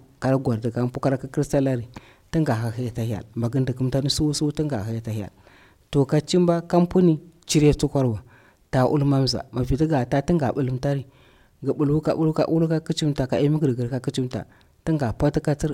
kara gwarti kanpu kara kikirsalari tinga hahi ta hyel mi gin dikimtani su su tinga hahi ta hyel to ka cinba ka mpuni chire tsukwar wa ta ul manza, mi viti ga ta tin ga bilimtari gi bilu kabilu kabilu ka kicimta ka imi girgir ka kicimta tin nga pakti ka tsir